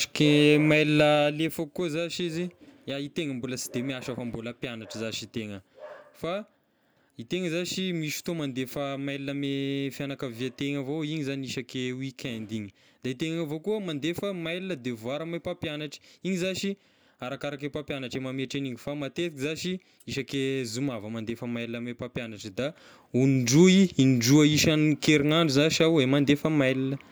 e mail alefako koa zashy izy, iahy e tegny mbola sy de miasa fa mbola mpianatry zashy e tegna fa e tegna zashy misy fotoa mandefa mail ame fianakaviategna avao, igny zagny isaky weekend igny, da e tegna avao koa mandefa mail devoir ame mpampianatry, igny zashy arakaraky e mpampianatry mametra an'igny fa matety zashy isaky zoma vao mandefa mail ame mpampianatra da on-droy in-droy isan-kerignandro zashy iaho e mandefa mail.